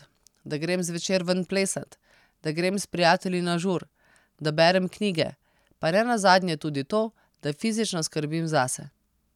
da grem zvečer ven plesat, da grem s prijatelji na žur, da berem knjige, pa nenazadnje tudi to, da fizično skrbim zase ...